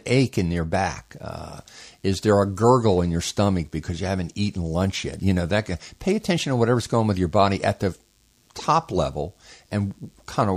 ache in your back? Uh, is there a gurgle in your stomach because you haven't eaten lunch yet? You know that. Can, pay attention to whatever's going with your body at the top level, and kind